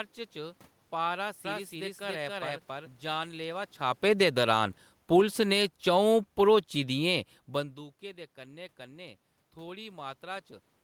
च पारासिरिस दे घरै पर जानलेवा छापे दे दुरान, पुलस ने च'ऊं भरोची दियें बंदूकें दे कन्नै-कन्नै थोह्‌ड़ी मात्तरा च